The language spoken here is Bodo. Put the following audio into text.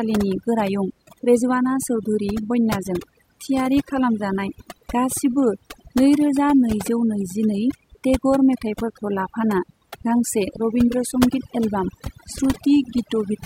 गोरायुं रेजवाना चौधरी बन्याजों थियारि खालामजानाय गासिबो नै रोजा नैजौ नैजिनै टेगर मेथाइफोरखौ लाफाना गांसे रबिन्द्रसंगित एलबाम श्रुति गित'बिताननि